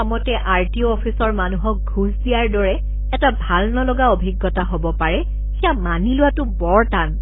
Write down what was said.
কামতে আৰটিঅ' অফিচৰ মানুহক ঘোচ দিয়াৰ দৰে এটা ভাল নলগা অভিজ্ঞতা হ'ব পাৰে সেয়া মানি লোৱাটো বৰ টান।